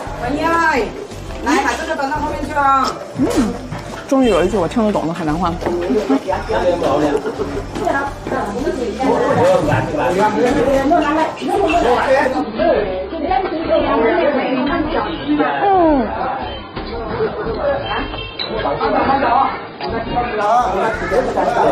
文来把这个端到后面去啊。嗯。终于有一句我听得懂的海南话。嗯。啊。慢炒，慢炒。